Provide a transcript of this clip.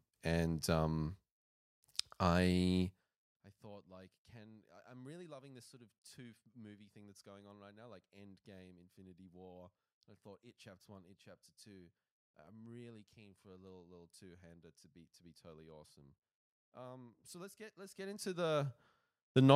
and um, I. I thought like can I'm really loving this sort of two movie thing that's going on right now, like Endgame, Infinity War, I thought it chapter one, it chapter two. I'm really keen for a little little two hander to be to be totally awesome. Um, so let's get let's get into the the non